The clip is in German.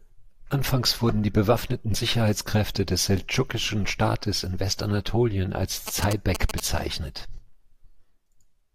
Anfangs wurden die bewaffneten Sicherheitskräfte des seldschukischen Staates in Westanatolien als "Zeybek" bezeichnet.